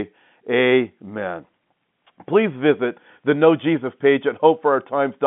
Amen. Please visit the Know Jesus page at hopeforourtimes.com